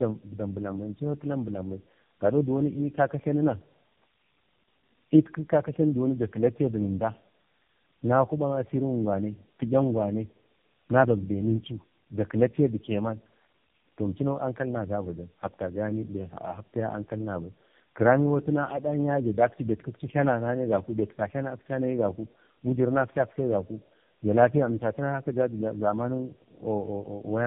əbdam bilanbai imchinau bilanbai gado biwoni kaka tlanuna nitkuja kiplapiya dik əmda na kuba asir ingwanai ti'yi angwanai nabak bai ninchu jak kilapiya dik keman toh imchinau ankalina gavadak kaptagaya ankal na bai kiraminwatina adan yaye ja dakchi bek wujirinsi tlana nane gaku kanai tlanaksanayi gaku wujirina akchi atfe gaku ja lapiya tanau imchina kaka dadu zamanik or-or wayan